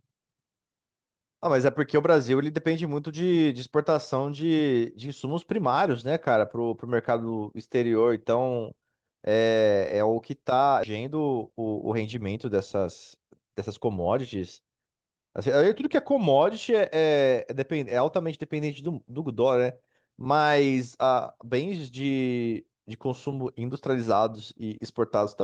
Ah, mas é porque o Brasil, ele depende muito de, de exportação de, de insumos primários, né, cara, pro, pro mercado exterior. Então, é, é o que tá, regendo o, o rendimento dessas, dessas commodities. Assim, aí tudo que é commodity é, é, é depen- é altamente dependente do, do dólar, né? Mas ah, bens de, de consumo industrializados e exportados